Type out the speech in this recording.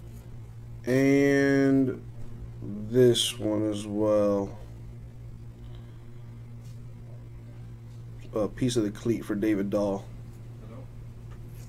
And this one as well. A piece of the cleat for David Dahl.